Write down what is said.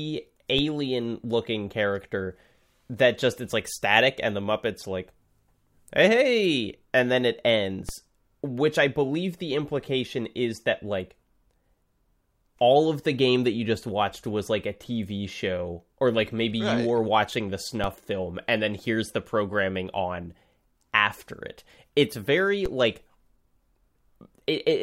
alien looking character that just it's like static and the Muppets like hey, and then it ends. Which I believe the implication is that like all of the game that you just watched was like a TV show, or like maybe right. you were watching the snuff film, and then here's the programming on after it. It's very like it, it